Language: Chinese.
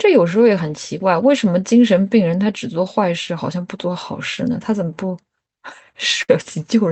这有时候也很奇怪，为什么精神病人他只做坏事，好像不做好事呢？他怎么不 舍己救